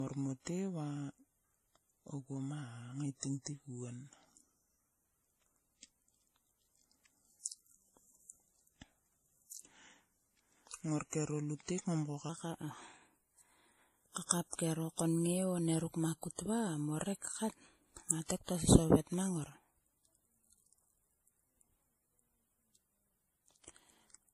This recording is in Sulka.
mor mote va oguo ma ngaiting tiguon. Ngor kero lutek ngom koka kakap kero konnge oâ nieruk makut va o morek kat. Ngate ktua sovet mang ngor.